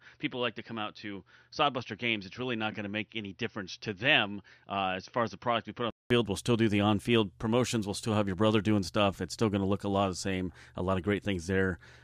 people like to come out to Sodbuster games. It's really not going to make any difference to them uh, as far as the product we put on the field. We'll still do the on-field promotions. We'll still have your brother doing stuff. It's still going to look a lot of the same, a lot of great things there.